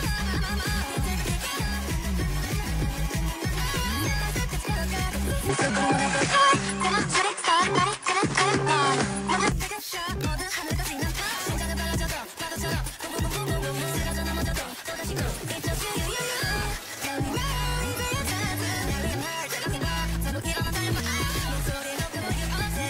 Yeah.